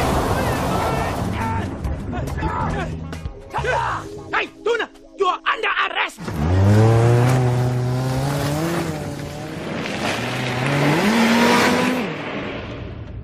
Hey, Tuna, you are under arrest!